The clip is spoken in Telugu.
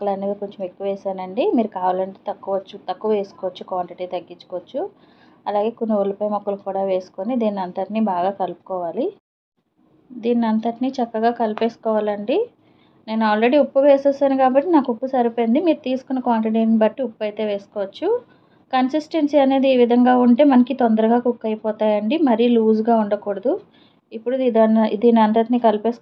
అనేవి కొంచెం ఎక్కువ వేసానండి మీరు కావాలంటే తక్కువ తక్కువ వేసుకోవచ్చు క్వాంటిటీ తగ్గించుకోవచ్చు అలాగే కొన్ని ఉల్లిపాయ ముక్కలు కూడా వేసుకొని దీన్ని అంతటినీ బాగా కలుపుకోవాలి దీన్ని అంతటినీ చక్కగా కలిపేసుకోవాలండి నేను ఆల్రెడీ ఉప్పు వేసేసాను కాబట్టి నాకు ఉప్పు సరిపోయింది మీరు తీసుకున్న క్వాంటిటీని బట్టి ఉప్పు అయితే వేసుకోవచ్చు కన్సిస్టెన్సీ అనేది ఈ విధంగా ఉంటే మనకి తొందరగా కుక్ అయిపోతాయండి మరీ లూజ్గా ఉండకూడదు ఇప్పుడు దీని దీని అంతటిని కలిపేసుకున్నాం